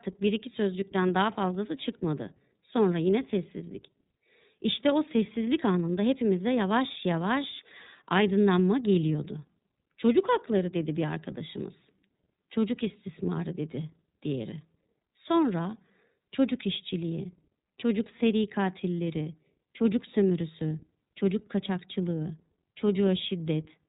artık bir iki sözcükten daha fazlası çıkmadı. Sonra yine sessizlik. İşte o sessizlik anında hepimize yavaş yavaş aydınlanma geliyordu. Çocuk hakları dedi bir arkadaşımız çocuk istismarı dedi diğeri. Sonra çocuk işçiliği, çocuk seri katilleri, çocuk sömürüsü, çocuk kaçakçılığı, çocuğa şiddet,